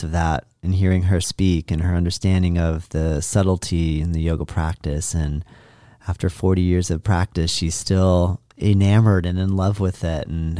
of that in hearing her speak and her understanding of the subtlety in the yoga practice. And after 40 years of practice, she's still enamored and in love with it and